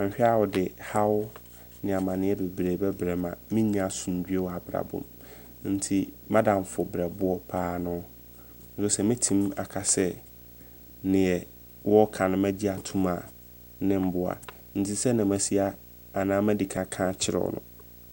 anhwɛ a ɔde haw ne amaneɛ bebree bɛbrɛm a mennya asodwoe wɔ abrabɔ mu. Nti m'adamfo brɛboɔ paa ne wo. Nso sɛ mɛtim aka sɛ neɛ wɔɔka no mɛgye atom a ne mboa. Nti sɛneɛ masi anaa madi kane aka akyerɛ wo no